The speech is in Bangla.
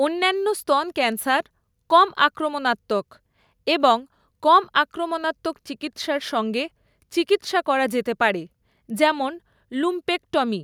অন্যান্য স্তন ক্যান্সার কম আক্রমনাত্মক এবং কম আক্রমনাত্মক চিকিত্সার সঙ্গে চিকিত্সা করা যেতে পারে, যেমন লুম্পেক্টমি।